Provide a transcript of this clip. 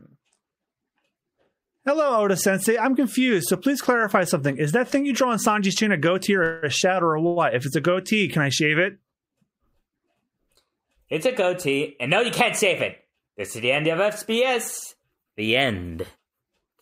Hello, Oda Sensei. I'm confused, so please clarify something. Is that thing you draw on Sanji's chin a goatee or a shadow or what? If it's a goatee, can I shave it? It's a goatee, and no, you can't shave it. This is the end of SBS. The end.